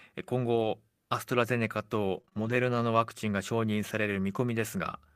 今後、アストラゼネカとモデルナのワクチンが承認される見込みですが、